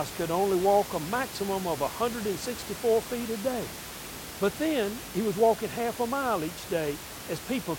could only walk a maximum of 164 feet a day, but then he was walking half a mile each day as people